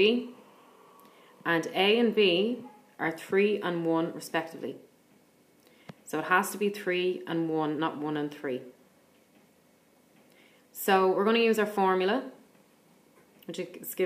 B. And A and B are 3 and 1 respectively. So it has to be 3 and 1, not 1 and 3. So we're going to use our formula, which is given